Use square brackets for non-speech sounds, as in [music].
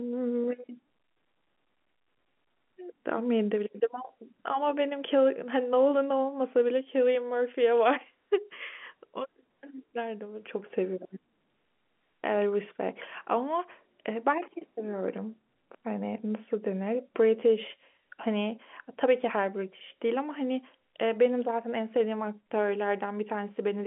Yani tahmin edebilirdim ama ama benim Kill- hani Nolan olmasa bile Cillian Murphy'ye var. [laughs] O yüzden çok seviyorum. Evet, respect. Ama e, ben şey seviyorum. Hani nasıl denir? British hani tabii ki her British değil ama hani e, benim zaten en sevdiğim aktörlerden bir tanesi Benedict